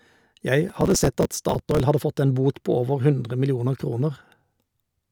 Jeg hadde sett at statoil hadde fått en bot på over 100 millioner kroner.